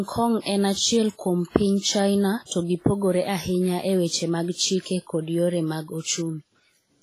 Kong en achiel kuom piny China to gipogore ahinya e weche mag chike kod yore mag ochumi.